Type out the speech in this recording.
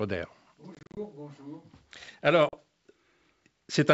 Schroeder. Bonjour, bonjour. Alors, c'est un